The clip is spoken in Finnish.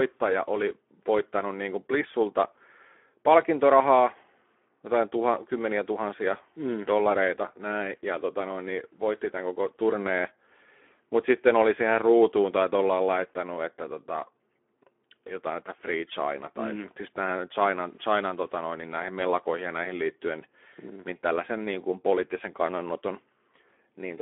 voittaja oli voittanut niin kuin Blissulta palkintorahaa, jotain tuha, kymmeniä tuhansia mm. dollareita näin, ja tota noin, niin voitti tämän koko turneen. Mutta sitten oli siihen ruutuun tai ollaan laittanut, että tota, jotain, että Free China, tai mm. siis tähän Chinan, Chinan tota noin, niin näihin mellakoihin ja näihin liittyen, mm. niin tällaisen niin kuin poliittisen kannanoton, niin